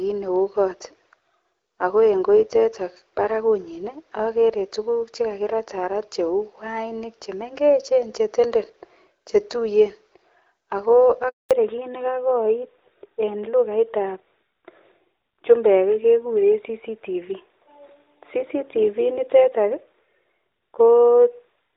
kit Neu kot ako en koiteton Barak agere tuguk chekakiratarat cheu wainik chemengechen chetenden chetuiyen ako agere kit nekakoit en lugait ab chumbek kekuren cctvako niteton